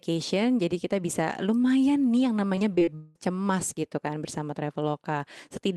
staycation jadi kita bisa lumayan nih yang namanya bebas cemas gitu kan bersama Traveloka.